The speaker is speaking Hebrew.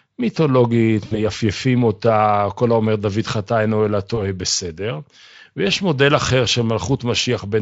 מיתולוגית, מייפייפים אותה, כל האומר דוד חטא אינו אלא טועה בסדר. ויש מודל אחר של מלכות משיח בן